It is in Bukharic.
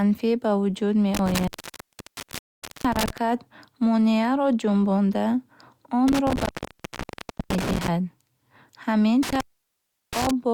манфӣ ба вуҷуд ҳаракат монеаро ҷунбонда, медиҳад. Ҳамин об